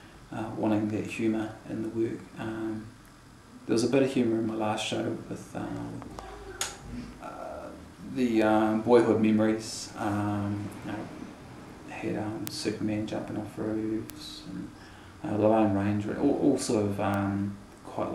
uh, wanting that humour in the work. Um, there was a bit of humour in my last show with um, uh, the um, boyhood memories. Um, you know, had um, Superman jumping off roofs and uh, the Lone Ranger, all, all sort of um, quite